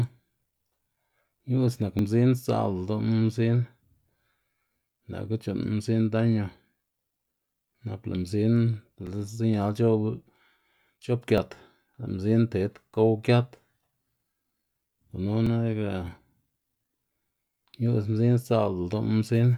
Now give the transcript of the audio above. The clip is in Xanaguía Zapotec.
ñu'dz nak mzin sdza'lda ldoma mzin, lëk'ga c̲h̲u'nn mzin daño, na'p lë' mzin bë' lë ziñal c̲h̲ow c̲h̲obgiat lë' mzin ted gow giat, gununa liga ñu'dz mzin sdza'lda ldoꞌma mzin.